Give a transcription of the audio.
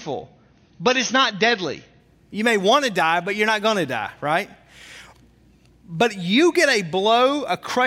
but it's not deadly. You may want to die, but you're not going to die, right? But you get a blow, a crushing